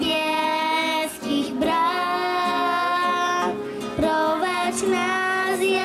niebieskich bram. Prowadź nas